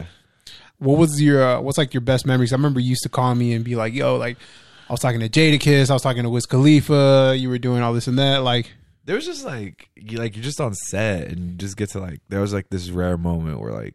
What was your uh, what's like your best memories? I remember you used to call me and be like, "Yo, like I was talking to Jadakiss, I was talking to Wiz Khalifa. You were doing all this and that. Like, there was just like you like you're just on set and you just get to like there was like this rare moment where like